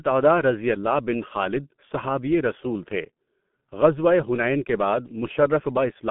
عداؓ بن خالد صحابیِ رسول تھے۔ غزوۂ حُنَین کے بعد مُشَرَّف بہ اسلام